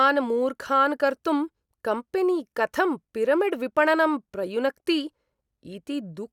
मूर्खान् कर्तुं कम्पेनी कथं पिरमिड्विपणनं प्रयुनक्ति इति